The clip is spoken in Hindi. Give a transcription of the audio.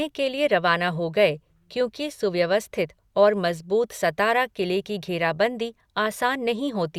के लिए रवाना हो गए क्योंकि सुव्यवस्थित और मजबूत सतारा क़िले की घेराबंदी आसान नहीं होती।